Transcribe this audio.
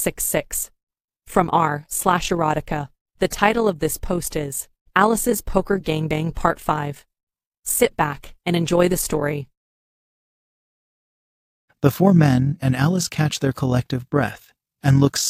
666 from r slash erotica. The title of this post is Alice's Poker Gangbang Part 5. Sit back and enjoy the story. The four men and Alice catch their collective breath and look